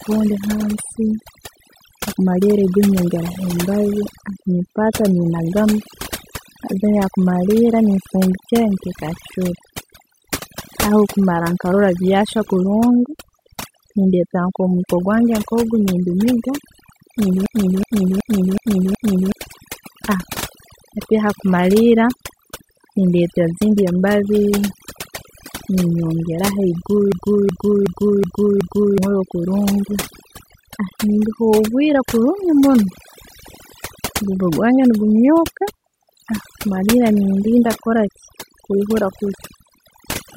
bikonde hansi, hankumalira haiguru nyongeraho embabi. Nempata nenagamu, hakumalira, nenfundikira nenteka hakyooto. Aho kumara nkarora byahya kurungi, nendeta nko'mwiko gwange nembimiga, nembimiga hati hakumalira, nendeta ezindi embabi, neyongeraho haiguru, omuro kurungi, nembiha obwire kurungi muno, mubumbo gwange negumyuka, malira nendida kukoraki, kwihura kulya,